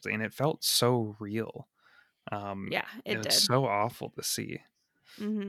and it felt so real um, yeah, it did. It's so awful to see. Mm-hmm.